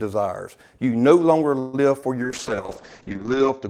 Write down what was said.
desires. You no longer live for yourself, you live to